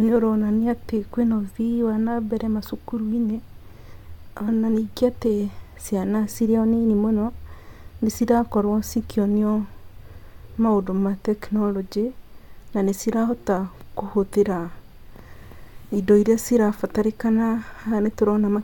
nĩ ũronania atĩ kwĩ na ũthii wa na mbere macukuru-inĩ. Ona ningĩ atĩ ciana ona cirĩ nini mũno nĩcirakorwo cikĩonio maũndũ ma tekinoronjĩ na nĩcirahota kũhũthĩra indo iria cirabatarĩkana. Haha nĩtũrona